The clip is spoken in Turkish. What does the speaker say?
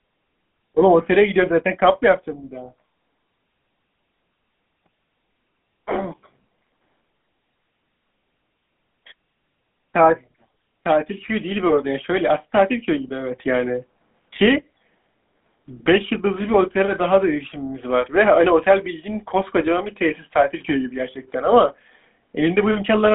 Oğlum otele gidiyoruz zaten kamp mı yapacağım bir daha? Ta- tatil köyü değil bu arada ya. Şöyle aslında tatil köyü gibi evet yani. Ki 5 yıldızlı bir otele daha da erişimimiz var. Ve hani otel bildiğin koskocaman bir tesis tatil köyü gibi gerçekten ama Elinde bu imkanlar